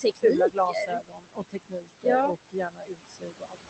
fula glasögon och tekniker ja. och gärna utsug och allt vad det är.